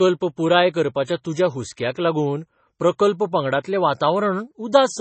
प्रकल्प पुराय करपाच्या तुज्या हुसक्याक लागून प्रकल्प पंगडातलें वातावरण उदास